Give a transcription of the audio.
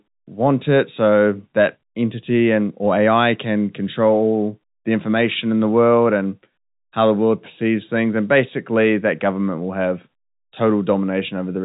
want it so that entity and or AI can control the information in the world and how the world perceives things. And basically, that government will have total domination over the